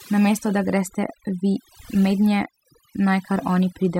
Namesto da greste vi mednje, naj kar oni pridejo